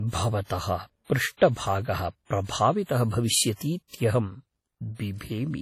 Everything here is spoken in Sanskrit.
भवतः पृष्ठभागः प्रभावितः भविष्यतीत्यहं बिभेमि। वैद्यः